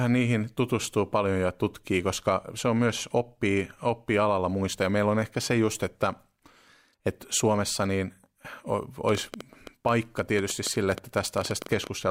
niihin tutustuu paljon ja tutkii, koska se on myös oppii, oppii alalla muista. Ja meillä on ehkä se just, että, että Suomessa niin olisi paikka tietysti sille, että tästä asiasta keskusteltaisiin